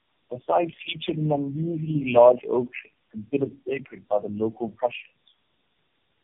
The site featured an unusually large oak tree, considered sacred by the local Prussians.